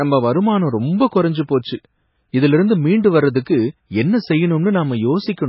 நம்ப வருமானம் ரொம்ப குறைஞ்சு போச்சு! இதிலிருந்து மீண்டு வர்றதுக்கு என்ன செய்யணும்னு நாம யோசிக்கணும்.